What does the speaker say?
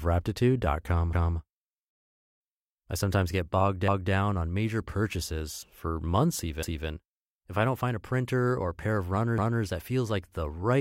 Raptitude.com. I sometimes get bogged down on major purchases for months even if I don't find a printer or a pair of runners that feels like the right